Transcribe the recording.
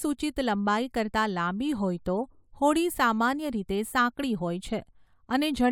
સૂચિત લંબાઈ કરતા લાંબી હોય તો, હોડી સામાન્ય રીતે સાંકડી હોય છે, અને